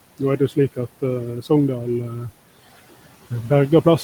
nå er det jo slik at Sogndal berga plassen